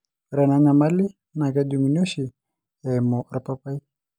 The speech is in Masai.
ore ena nyamali naaa kejung'uni oshi eimu orpapai